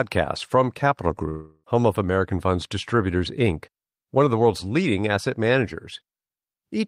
podcast from Capital Group, home of American Funds Distributors, Inc., one of the world's leading asset managers. Each